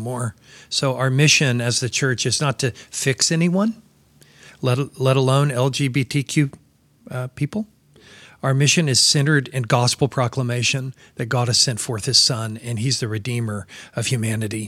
more. So, our mission as the church is not to fix anyone, let let alone LGBTQ uh, people our mission is centered in gospel proclamation that God has sent forth his son and he's the redeemer of humanity.